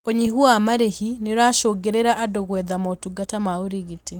Ũnyihu wa marĩhi nĩũracũngĩrĩria andũ gwetha motungata ma ũrigiti